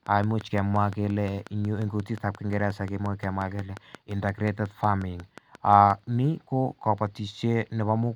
imuche kemwa kele en kutit tab kingereza kemwa kele intergreated farming ni ko kabatisiet nebo